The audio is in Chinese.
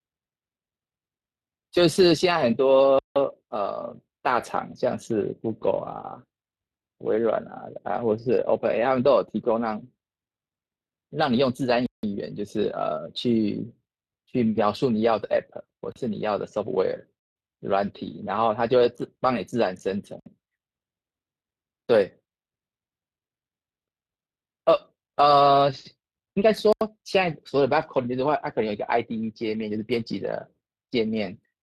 就是现在很多呃大厂，像是 Google 啊、微软啊啊，或是 OpenAI，他们都有提供让让你用自然语言，就是呃去去描述你要的 app 或是你要的 software 软体，然后它就会自帮你自然生成。对，呃呃，应该说现在所有的 Vive Coding 就是会，它可能有一个 IDE 界面，就是编辑的界面，